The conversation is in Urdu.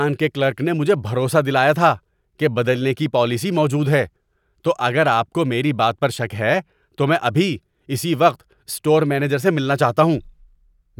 کے کلرک نے مجھے بھروسا دلایا تھا کہ بدلنے کی پالیسی موجود ہے، تو اگر آپ کو میری بات پر شک ہے تو میں ابھی اسی وقت اسٹور مینیجر سے ملنا چاہتا ہوں۔